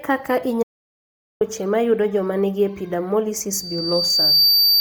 kaka inyalo tuoche mayudo joma nigi epidermolysis bullosa?